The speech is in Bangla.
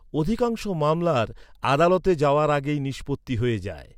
অধিকাংশ মামলার আদালতে যাওয়ার আগেই নিষ্পত্তি হয়ে যায়।